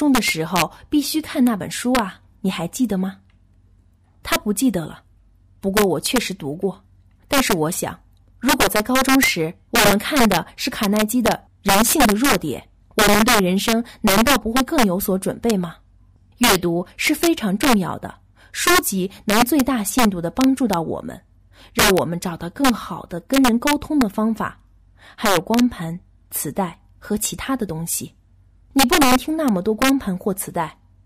中的时候必须看那本书啊，你还记得吗？”他不记得了，不过我确实读过。但是我想，如果在高中时我们看的是卡耐基的《人性的弱点》，我们对人生难道不会更有所准备吗？阅读是非常重要的，书籍能最大限度的帮助到我们，让我们找到更好的跟人沟通的方法，还有光盘。磁带和其他的东西，你不能听那么多光盘或磁带。